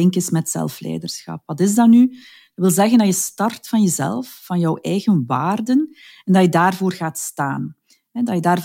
link is met zelfleiderschap. Wat is dat nu? Dat wil zeggen dat je start van jezelf, van jouw eigen waarden, en dat je daarvoor gaat staan. Dat je daarvoor